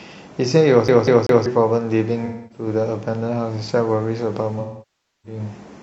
he said IT was big problem living to the abandoned house except worries about